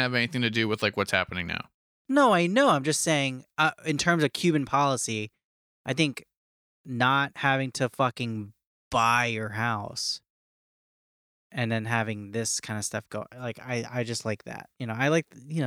have anything to do with like what's happening now. No, I know. I'm just saying, uh, in terms of Cuban policy, I think not having to fucking buy your house and then having this kind of stuff go like i i just like that you know i like you